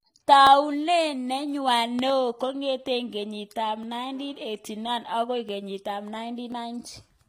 Taunet neyo nenywo kong'etegei kengit ab 1989 agoi kenyit ab 1990